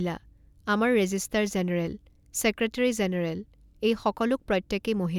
আমাৰ registrar general, secretary general এইসকলোক প্ৰত্যেকেই